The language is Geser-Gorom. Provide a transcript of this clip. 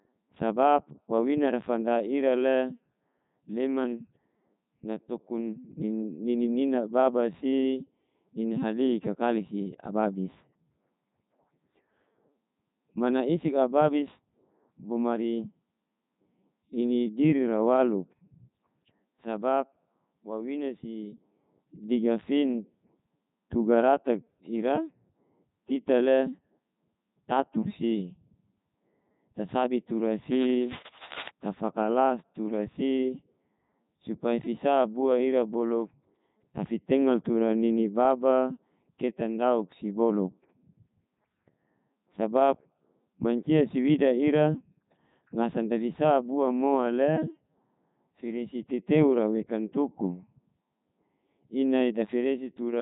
Sabap wawinar'a fanda ira le leman natokun nini nina baba si, nini hali kakali si ababis. Mana isik ababis bobari nini dirira waluk sabap wawinasi digafin tu garatak ira kita yang tatur si, ta sabi tura si, tafakalas tura si, supai fisa bua ira boluk tfitengal tura nini baba ketan dauk si boluk sabap mancia si wida ira ngasan dafisa bua mole firesi teteura wekan tuku inai dafiresi tura